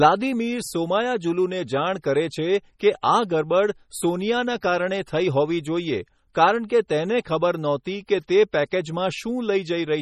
Vladimir સોમાયાજુલુને જાણ કરે છે કે આ ગરબડ સોનિયાના કારણે થઈ હોવી જોઈએ કારણ કે તેને ખબર નહોતી કે તે પેકેજમાં શું લઈ જઈ રહી